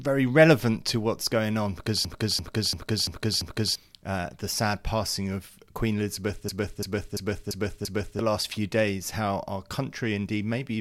very relevant to what's going on because uh, the sad passing of Queen Elizabeth the last few days how our country, indeed, maybe